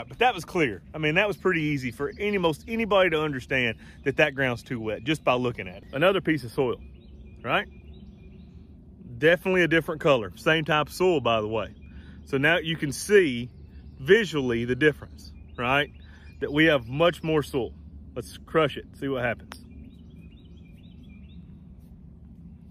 but that was clear. I mean, that was pretty easy for any most anybody to understand that that ground's too wet just by looking at it. Another piece of soil, right? Definitely a different color. Same type of soil, by the way. So now you can see visually the difference, right? that we have much more soil. Let's crush it, see what happens.